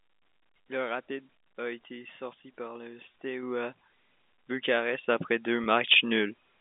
Le Rapid a été sorti par le Steaua Bucarest après deux matchs nuls.